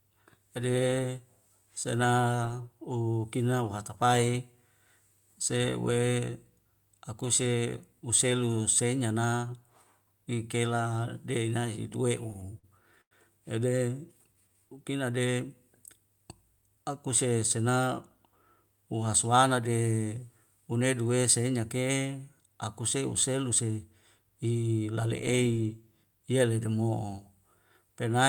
Ede sena u kina u hatapae se we akuse u selu sei'niana ingkela dei'nai duwe'u ede kina de akuse sena uhaswana de unedu we seinya ke akuse uselu se i lalei e ia leta mo'o penaya